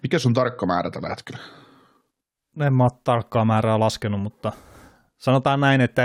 Mikä sun tarkka määrä tällä hetkellä? en mä ole tarkkaa määrää laskenut, mutta sanotaan näin, että